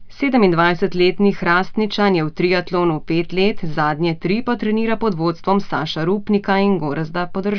Sedemindvajsetletni Hrastničan je v triatlonu pet let, zadnje tri pa trenira pod vodstvom Saša Rupnika in Gorazda